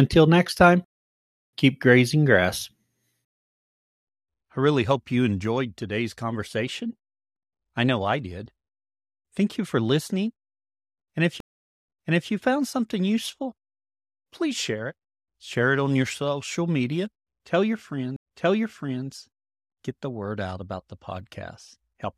Until next time, keep grazing grass. I really hope you enjoyed today's conversation. I know I did. Thank you for listening. And if you found something useful, please share it. Share it on your social media. Tell your friends. Get the word out about the podcast. Helps